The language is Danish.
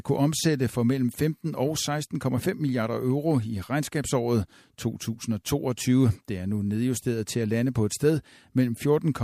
kunne omsætte for mellem 15 og 16,5 milliarder euro i regnskabsåret 2022. Det er nu nedjusteret til at lande på et sted mellem 14,5